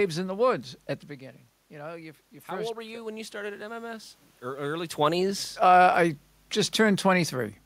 in the woods at the beginning. You know, you, you first, how old were you when you started at MMS? Er, early twenties? Uh, I just turned twenty three.